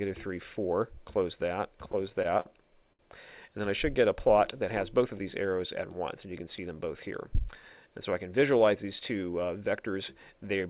negative 3, 4, close that, close that. And then I should get a plot that has both of these arrows at once, and you can see them both here. And so I can visualize these two uh, vectors. They